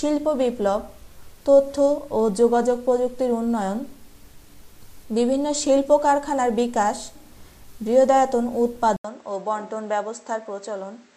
শিল্প বিপ্লব তথ্য ও যোগাযোগ প্রযুক্তির উন্নয়ন বিভিন্ন শিল্প কারখানার বিকাশ বৃহদায়তন উৎপাদন ও বন্টন ব্যবস্থার প্রচলন